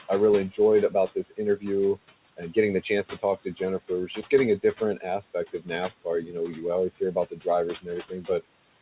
I really enjoyed about this interview and getting the chance to talk to Jennifer was just getting a different aspect of NASCAR. You know, you always hear about the drivers and everything, but